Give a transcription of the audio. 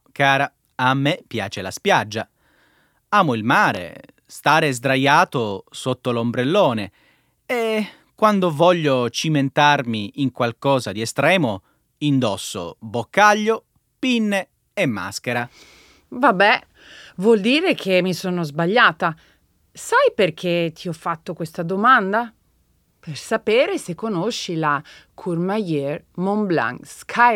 cara, a me piace la spiaggia. Amo il mare, stare sdraiato sotto l'ombrellone e quando voglio cimentarmi in qualcosa di estremo, indosso boccaglio, pinne e maschera. Vabbè, vuol dire che mi sono sbagliata. Sai perché ti ho fatto questa domanda? Per sapere se conosci la Courmayeur Mont Blanc Sky